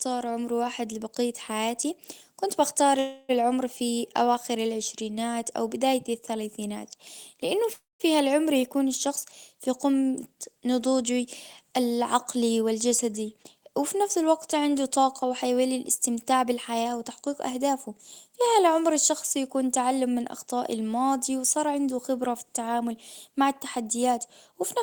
أختار عمر واحد لبقية حياتي كنت بختار العمر في اواخر العشرينات او بداية الثلاثينات لانه في هالعمر يكون الشخص في قمة نضوجي العقلي والجسدي وفي نفس الوقت عنده طاقة وحيوية للاستمتاع بالحياة وتحقيق اهدافه فهالعمر الشخص يكون تعلم من اخطاء الماضي وصار عنده خبرة في التعامل مع التحديات وفي